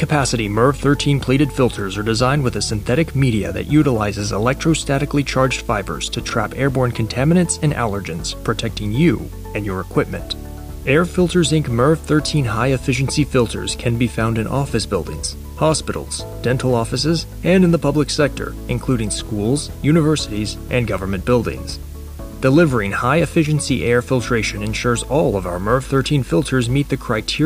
capacity MERV 13 pleated filters are designed with a synthetic media that utilizes electrostatically charged fibers to trap airborne contaminants and allergens, protecting you and your equipment. Air Filters Inc. MERV 13 high efficiency filters can be found in office buildings, hospitals, dental offices, and in the public sector, including schools, universities, and government buildings. Delivering high-efficiency air filtration ensures all of our MERV 13 filters meet the criteria